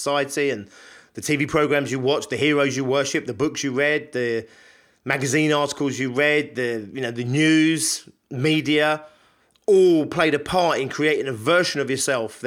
society and the TV programs you watched, the heroes you worship, the books you read, the magazine articles you read, the you know, the news, media, all played a part in creating a version of yourself